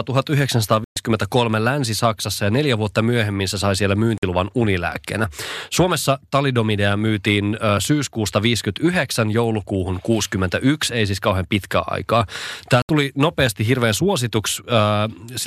1953 Länsi-Saksassa ja neljä vuotta myöhemmin se sai siellä myyntiluvan unilääkkeenä. Suomessa talidomidea myytiin syyskuusta 59 joulukuuhun 61, ei siis kauhean pitkää aikaa. Tämä tuli nopeasti hirveän suosituksi, sillä